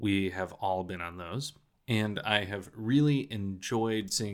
We have all been on those. And I have really enjoyed seeing